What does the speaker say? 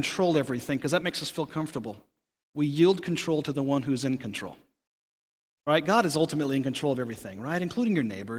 control everything because that makes us feel comfortable. We yield control to the one who's in control. Right? God is ultimately in control of everything, right? Including your neighbors